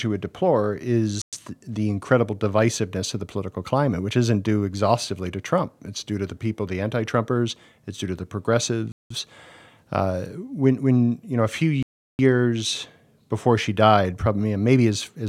she would deplore is th- the incredible divisiveness of the political climate, which isn't due exhaustively to Trump. It's due to the people, the anti-Trumpers. It's due to the progressives. Uh, when when you know a few years before she died, probably maybe as as